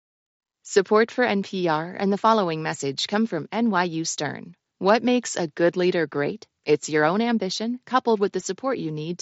Support for NPR and the following message come from NYU Stern. What makes a good leader great? It's your own ambition coupled with the support you need